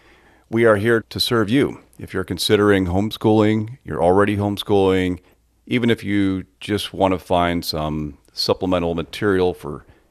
We are here to serve you. If you're considering homeschooling, you're already homeschooling, even if you just want to find some supplemental material for